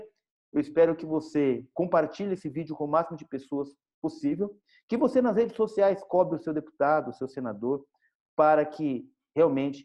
Eu espero que você compartilhe esse vídeo com o máximo de pessoas possível, que você nas redes sociais cobre o seu deputado, o seu senador, para que realmente